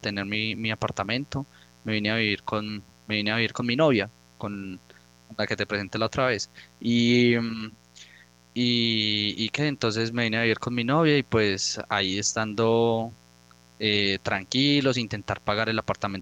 obtener mi, mi apartamento, me vine a vivir con, me vine a vivir con mi novia, con la que te presenté la otra vez. Y, mm, y, y que entonces me vine a vivir con mi novia y pues ahí estando eh, tranquilos, intentar pagar el apartamento